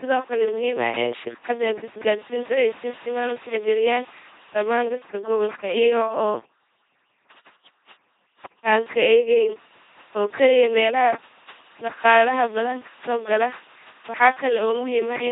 sidoo kale muhiim ah in shirkadaha isgaarsiintu ay si siman u tixgeliyaan dhamaan dadka gobolka, iyaga oo aan ka eegin oo keliya meelaha dhaqaalaha badan ka soo gala. Waxa kale oo muhiim ah in